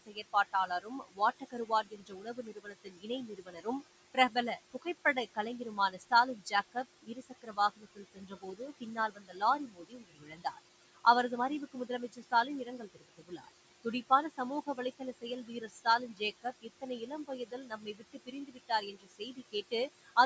செயற்பாட்டாளரும் வாட்டகருவாட் என்ற உணவு நிறுவனத்தின் இணை நிறுவனரும் பிரபல புகைப்பட கலைஞருமான ஸ்டாலின் ஜேக்கப் இருசக்கர வாகனத்தில் சென்றபோது பின்னால் வந்த லாரி மோதி உயிரிழந்தார் அவரது மறைவுக்கு முதலமைச்சர் ஸ்டாலின் இரங்கல் தெரிவித்துள்ளார் துடிப்பான சமூக வலைதள செயல் வீரர் ஸ்டாலின் ஜேக்கப் இத்தனை இளம் வயதில் நம்மை விட்டு பிரிந்துவிட்டார் என்ற செய்தி கேட்டு